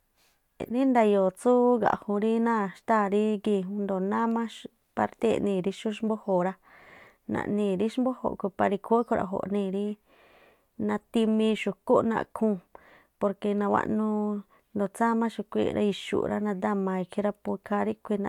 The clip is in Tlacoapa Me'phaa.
Rí nda̱yo̱o̱ tsú gaꞌju rí náa̱ xtáa̱ rí gii̱ jún jndoo̱ náá máxx- partíi̱- eꞌnii̱ rí xú xmbuꞌju̱u̱ rá, naꞌnii̱ rí xmbújo̱ para ikhúún ikhruaꞌjo̱ nii rí natimii xu̱kúꞌ naꞌkhúu̱n porque nawáꞌnú xu̱kúꞌ, ndoo tsáá má xu̱khuíi̱ rá, ixu̱ꞌ nadamaa̱ ikhí rá pú ikhaa ríꞌkhui̱